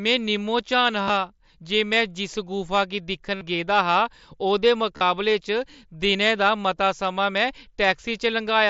में निम्मो-झान हा जे मैं जिस गुफा गी दिक्खन गेदा हा, ओह्दे मकाबले च दिनै दा मता समां में टैक्सी च लंघाया